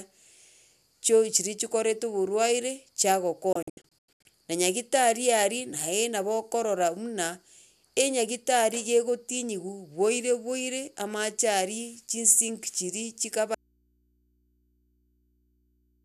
chio chiria chikoreta oborwaire chiagokonya. Na nyagetari aria naye nabo okorora muna enyagitari gegotinyiwa boire boire amache aria chisink chiria chikabati